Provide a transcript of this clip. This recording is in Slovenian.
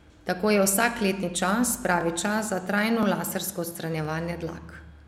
Tako je vsak letni čas pravi čas za trajno lasersko odstranjevanje dlak.